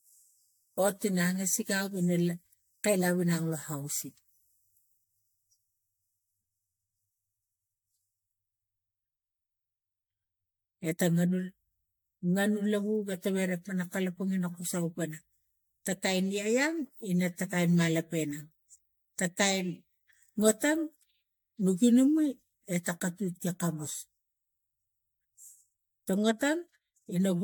hot ina angasik au in lak kai lau inang la ausik atanga lu ngare lava ga tavaina pana kalapang ina kusau pana ta kain yaya ina ta kain malapena ta kain otom nu gi inume eta kapi takamus ta ngota eta